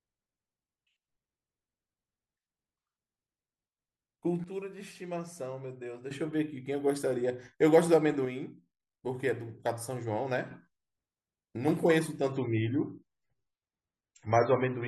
Cultura de estimação, meu Deus. Deixa eu ver aqui quem eu gostaria. Eu gosto do amendoim, porque é do, por causa do São João, né? Não conheço tanto milho, mas o amendoim